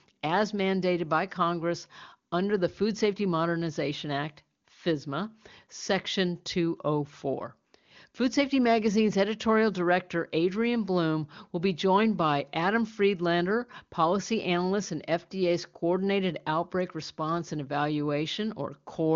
as mandated by Congress under the Food Safety Modernization Act FSMA, Section 204. Food Safety Magazine's editorial director, Adrienne Blume, will be joined by Adam Friedlander, policy analyst in FDA's Coordinated Outbreak Response and Evaluation, or CORE,